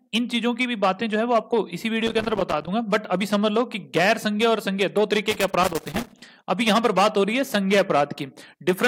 इन चीजों की भी बातें जो है वो आपको इसी वीडियो के अंदर बता दूंगा बट अभी समझ लो कि गैर संज्ञा और संज्ञा दो तरीके के अपराध होते हैं अभी यहां पर बात हो रही है संज्ञा अपराध की डिफरेंस